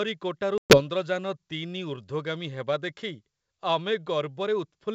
ଶ୍ରୀହରିକୋଟାରୁ ଚନ୍ଦ୍ରଯାନ-୩ ଊର୍ଦ୍ଧ୍ଵଗାମୀ ହେବା ଦେଖି ଆମେ ଗର୍ବରେ